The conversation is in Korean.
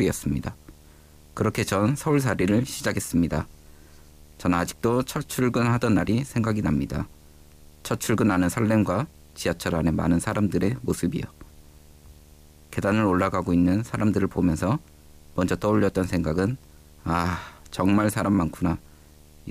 서울이었습니다. 그렇게 전 서울살이를 시작했습니다. 전 아직도 첫 출근하던 날이 생각이 납니다. 첫 출근하는 설렘과 지하철 안에 많은 사람들의 모습이요. 계단을 올라가고 있는 사람들을 보면서 먼저 떠올렸던 생각은 아, 정말 사람 많구나. 이